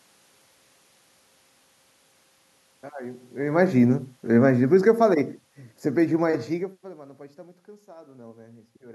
Eu imagino, eu imagino. Por isso que eu falei, você pediu uma dica, eu falei, mas não pode estar muito cansado, não, né? Esse